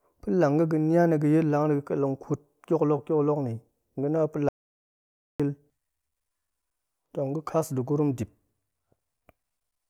pa̱ lang ga̱ ga̱ nian i ga̱ yil lang na̱ ga̱ ƙeleng kuut ƙioklok ƙioklok nna̱ i tong ga̱ na pa̱lang yil, tong ga̱ ḵas nda̱ gurum dip